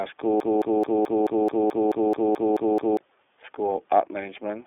the school school of art management